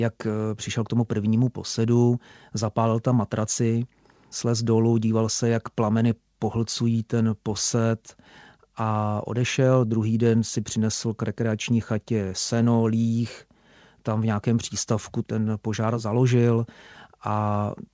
jak eh, přišel k tomu prvnímu posedu, zapálil tam matraci, slez dolů, díval se, jak plameny pohlcují ten posed a odešel. Druhý den si přinesl k rekreační chatě seno, líh, tam v nějakém přístavku ten požár založil a